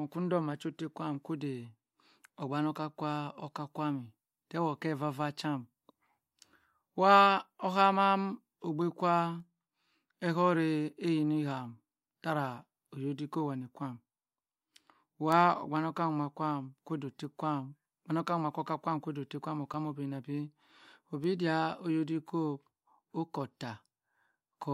ndok macho otteh kwam kodeh ogbanorkah kwa okar kwam eh, tewoh keh kevah varh cham wha ohama ogbe kwa ehorteh yini ham tarah oyodiko wani kwam wha ogbanokha mmah kwam kordhe otteh kwam ogbanokha mmah kwam ochamo bhane bi, ddia oyodiko oko